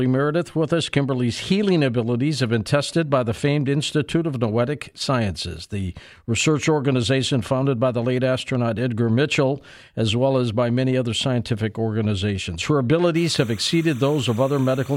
Meredith with us. Kimberly's healing abilities have been tested by the famed Institute of Noetic Sciences, the research organization founded by the late astronaut Edgar Mitchell, as well as by many other scientific organizations. Her abilities have exceeded those of other medical